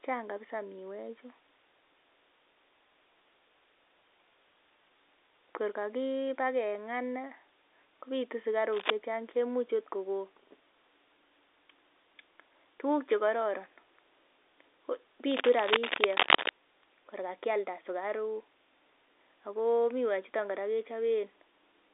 chang kabisa miwek chu kor kakibakeng'aa inei kobitu sukaruk chechang chemuch ot kokon tuguk chekororon, bitu rapisiek kor kakialda sukaruk ako miwek chuton kora kechoben